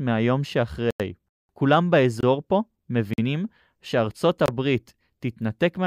מהיום שאחרי. כולם באזור פה מבינים שארצות הברית תתנתק